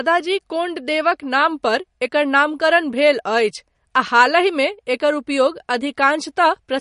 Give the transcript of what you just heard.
दादाजी कोण्डदेवक नाम पर एकर नामकरण भेल अछि आ हालहिमे एकर उपयोग अधिकांशतः